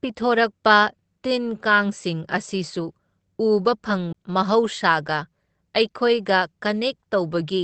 ꯄꯤꯊꯣꯔꯛꯄ ꯇꯤꯟ ꯀꯥꯡꯁꯤꯡ ꯑꯁꯤꯁꯨ ꯎꯕ ꯐꯪꯕ ꯃꯍꯧꯁꯥꯒ ꯑꯩꯈꯣꯏꯒ ꯀꯅꯦꯛ ꯇꯧꯕꯒꯤ